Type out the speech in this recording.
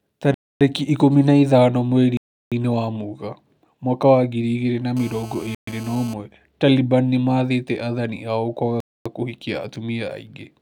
Tariki ikũmi na ithano mweri-inĩ wa Mũgaa mwaka wa ngiri igĩrĩ na mĩrongo ĩrĩ na ũmwe, Taliban nĩmathĩte athani ao kwaga kũhikia atumia aingĩ